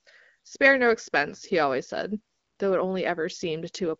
Spare no expense, he always said, though it only ever seemed to